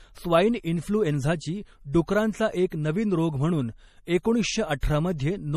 swine इन्फ्लूएन्झाची डुकरांचा एक नवीन रोग म्हणून एकोणीसशे अठरा मध्ये